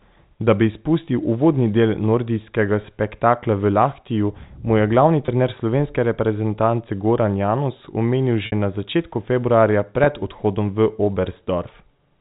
Da bi izpustil uvodni del nordijskega spektakla v Lahtiju, mu je glavni trener slovenske reprezentance Goran Janus omenil že na začetku februarja pred odhodom v Oberstdorf.